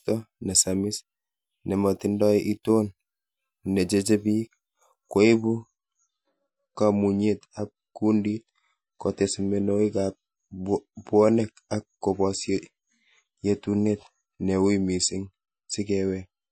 nesamis nemotindoi iton necheche bik, koibu koimutyet ab kundit, kotes mionwogik ab bwonek ak kobos yetunet ne ui missing sikewek.